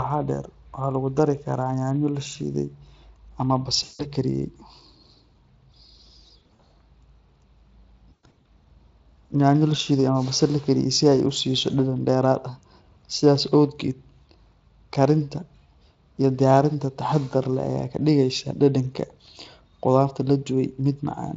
waxaa dheer, waxaa lagu dari karaa yaanyo la shiiday ama basal karkariyay si ay u siiso dhadhan dheeraad ah. Sidaas awgeed, karinta iyo diyaarinta taxaddar leh ayaa ka dhigaysa dhadhanka qudarta la dubay mid macaan